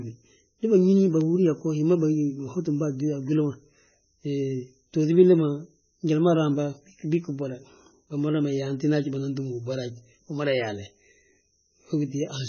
bi, ndi bañín, bahúri, bañi yaa hima bahotina a gwili ma. Btooti billi ma wi ma raambâa, bii ggí bwoda, bamadama yaantina haj, bana túm ubera haj, wi mada yaale, we gíta a